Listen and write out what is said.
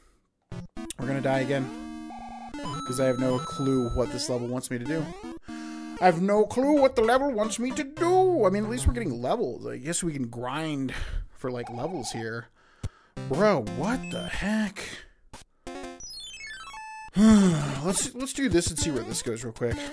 We're gonna die again. Because I have no clue what this level wants me to do. I have no clue what the level wants me to do. I mean, at least we're getting levels. I guess we can grind for, like, levels here. Bro, what the heck? let's let's do this and see where this goes real quick.